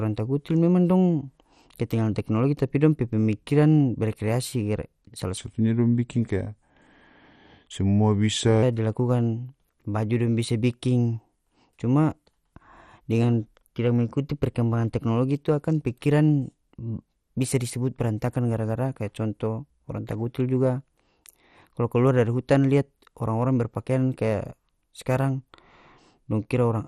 orang tagutil memang dong ketinggalan teknologi tapi dong pe pemikiran berekreasi sala satunya dong bikin kaya semua bisa dilakukan baju dong bisa bikin cuma dengan tidak mengikuti perkembangan teknologi itu akan pikiran bisa disebut berantakan gara-gara kaya conto orang tagutil juga kalu kaluar dari hutan liat orang-orang berpakaian kaya skarang dong kira orang